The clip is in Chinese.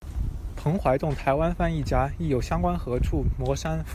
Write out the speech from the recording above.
彭淮栋，台湾翻译家，译有《乡关何处》、《魔山》、《浮